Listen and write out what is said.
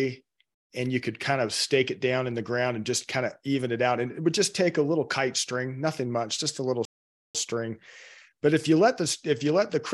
and you could kind of stake it down in the ground and just kind of even it out. And it would just take a little kite string, nothing much, just a little string. But if you let this, if you let the